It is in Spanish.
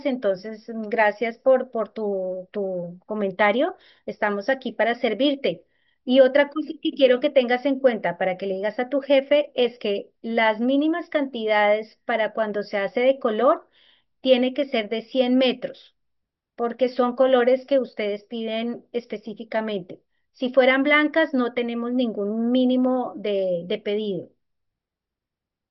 entonces mm, gracias por, por tu, tu comentario, estamos aquí para servirte. Y otra cosa que quiero que tengas en cuenta para que le digas a tu jefe es que las mínimas cantidades para cuando se hace de color tiene que ser de 100 metros, porque son colores que ustedes piden específicamente. Si fueran blancas, no tenemos ningún mínimo de de pedido.